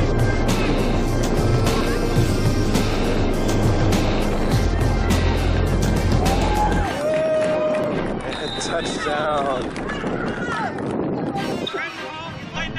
sound.